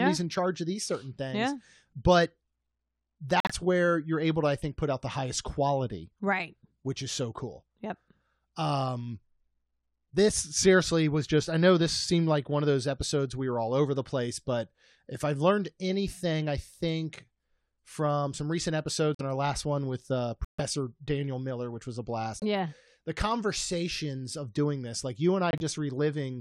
yeah. in charge of these certain things yeah. but that's where you're able to, I think, put out the highest quality. Right. Which is so cool. Yep. Um, this seriously was just, I know this seemed like one of those episodes we were all over the place, but if I've learned anything, I think from some recent episodes and our last one with uh, Professor Daniel Miller, which was a blast. Yeah. The conversations of doing this, like you and I just reliving